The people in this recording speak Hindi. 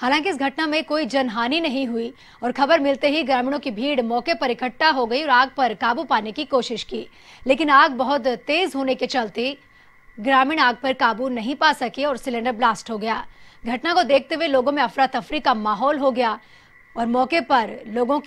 हालांकि इस घटना में कोई जनहानि नहीं हुई और खबर मिलते ही ग्रामीणों की भीड़ मौके पर इकट्ठा हो गई और आग पर काबू पाने की कोशिश की लेकिन आग बहुत तेज होने के चलते ग्रामीण आग पर काबू नहीं पा सके और सिलेंडर ब्लास्ट हो गया घटना को देखते हुए लोगों में अफरा तफरी का माहौल हो गया और मौके पर लोगों